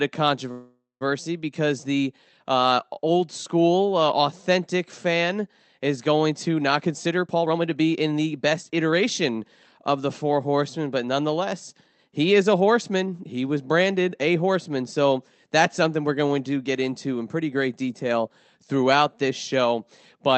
of controversy because the uh, old school, uh, authentic fan is going to not consider Paul Roma to be in the best iteration of the Four Horsemen, but nonetheless, he is a horseman. He was branded a horseman. So that's something we're going to get into in pretty great detail throughout this show. But